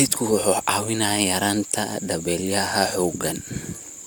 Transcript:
Geeduhu waxay caawiyaan yaraynta dabaylaha xooggan.